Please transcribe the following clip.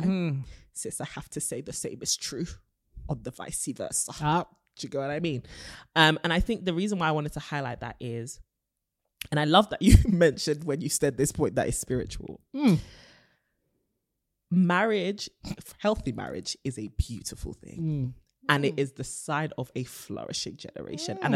Mm-hmm. Since I have to say the same is true on the vice versa. Ah. Do you get what I mean? Um, and I think the reason why I wanted to highlight that is, and I love that you mentioned when you said this point that is spiritual. Mm. Marriage, healthy marriage, is a beautiful thing. Mm and mm. it is the side of a flourishing generation mm. and